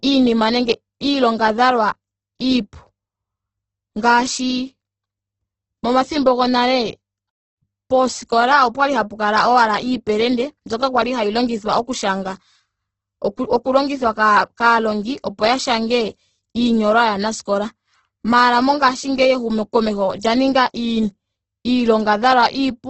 iinima nenge iilongadhalwa iipu. Ngaashi momathimbo gonale pooskola opwali hapu kala owala iipelende mbyoka kwali hayi longithwa oku shanga oku- oku longithwa kaa- kaalongi opo ya shange iinyolwa yaanaskola. Maara mongaashingeyi ehumokomeho olya ninga iin- iilongadhalwa iipu.